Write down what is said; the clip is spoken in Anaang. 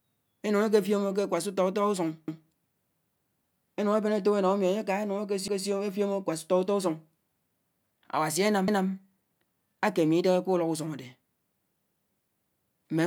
eñung eue efiomo ki, kwasu-utọutọ úsuñg. Enung eben etóp enọ umi anye aka enung eke fiomo uwasuutọutọ usuñg. Awasi anám ake ami idéhé ke utọk usuñg ade. Mme